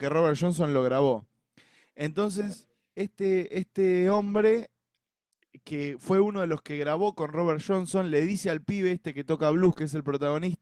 que Robert Johnson lo grabó. Entonces, este, este hombre que fue uno de los que grabó con Robert Johnson, le dice al pibe este que toca blues, que es el protagonista,